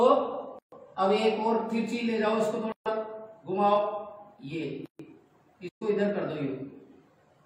अब एक और तिरछी ले जाओ इसको थोड़ा घुमाओ ये इसको इधर कर दो ये